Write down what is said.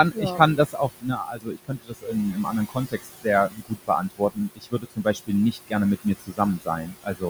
kann, ja. ich kann das auf, na, ne, also ich könnte das in einem anderen Kontext sehr gut beantworten. Ich würde zum Beispiel nicht gerne mit mir zusammen sein, also